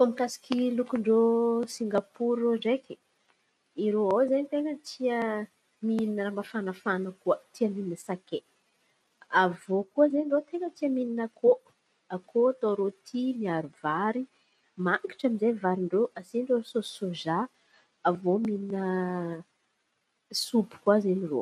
I koa mikasika lokin-drô Singapory, iô ndraiky irô ao zen̈y ten̈a tia mihina mafanafana koa tia mhina sakay. Avô koa zen̈y irô tena tia mihin̈a akôho, akôho atao rôty miaro vary. Mangitry amizay varin-drô asian-drô sôsy sôza. Avô mihin̈a sopy koa izen̈y irô.